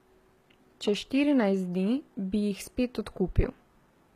Čez štirinajst dni bi jih spet odkupil.